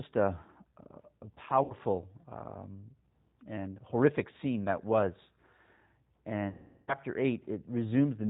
a, a powerful um, and horrific scene that was. And chapter 8, it resumes the